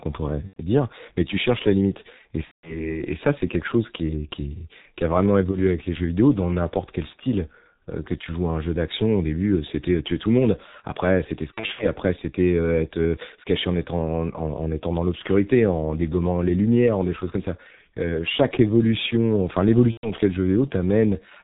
qu'on pourrait dire, mais tu cherches la limite. Et et ça c'est quelque chose qui qui qui a vraiment évolué avec les jeux vidéo dans n'importe quel style. Euh, que tu joues à un jeu d'action, au début, euh, c'était euh, tuer tout le monde. Après, c'était se cacher. Après, c'était être se cacher en étant en, étant dans l'obscurité, en dégommant les lumières, en des choses comme ça. chaque évolution, enfin l'évolution tout cas de jeu vidéo, t'amène